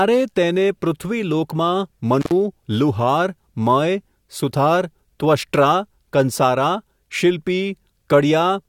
ત્યારે, તેને, પૃથ્વીલોકમાં, મનુ, લુહાર, મય, સુથાર, ત્વષ્ટ્રા, કંસારા, શિલ્પી, કડિયા,